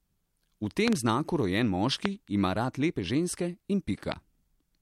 V tem znaku rojen moški ima rad lepe ženske in pika.